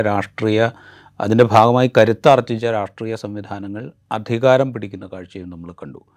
രാഷ്ട്രീയ അതിൻ്റെ ഭാഗമായി കരുത്താർജിച്ച രാഷ്ട്രീയ സംവിധാനങ്ങൾ അധികാരം പിടിക്കുന്ന കാഴ്ചയും നമ്മൾ കണ്ടു